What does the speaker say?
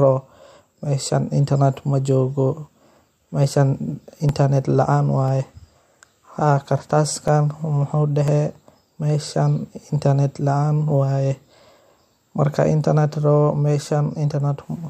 mesha internet majogo, meshan internet laan waye, haa kartaskan wuxu dehe meahan laan waye,